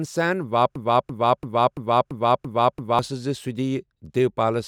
سیٚن واپس فٲصلہٕ زِ سُہ دِیہِ دیوپالس